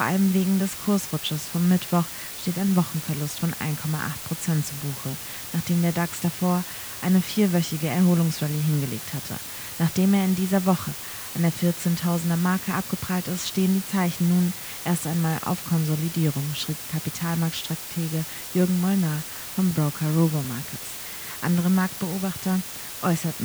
allem wegen des Kursrutsches vom Mittwoch steht ein Wochenverlust von 1,8 Prozent zu Buche, nachdem der DAX davor eine vierwöchige Erholungsrallye hingelegt hatte. Nachdem er in dieser Woche an der 14.000er Marke abgeprallt ist, stehen die Zeichen nun erst einmal auf Konsolidierung, schrieb Kapitalmarktstratege Jürgen Molnar vom Broker Rover Markets. Andere Marktbeobachter äußerten